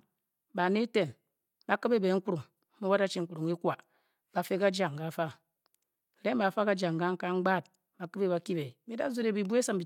ba ne teh ba kepo be inkolung imu ba la chi okeleng equa ba fe kachang ka fa inkele mba fa ka jang kakan ba kebi ba kar be dazolle be biasom ba